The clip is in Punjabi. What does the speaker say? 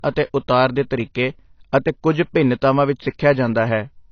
ਅਤੇ ਉਤਾਰ ਦੇ ਤਰੀਕੇ ਅਤੇ ਕੁੱਝ ਭਿੰਨਤਾਵਾਂ ਵਿੱਚ ਸਿੱਖਿਆ ਜਾਂਦਾ ਹੈ।